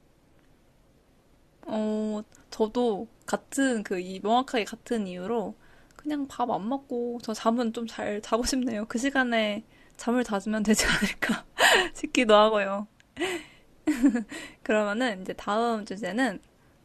어, 저도 같은 그 이 명확하게 같은 이유로 그냥 밥 안 먹고 저 잠은 좀 잘 자고 싶네요. 그 시간에 잠을 자주면 되지 않을까 싶기도 하고요. 그러면은 이제 다음 주제는